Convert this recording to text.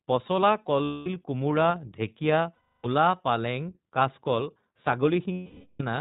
পচলা কলডিল কোমোৰা ঢেকীয়া মূলা পালেং কাচকল ছাগলীশিঙিয়া বেঙেনা